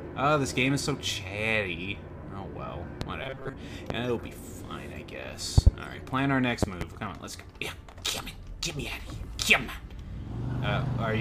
Oh, this game is so chatty. Oh, well. Whatever. Yeah, it'll be fine, I guess. Alright, plan our next move. Come on, let's go. Yeah, come on. Get me out of here. Come on. Uh, are you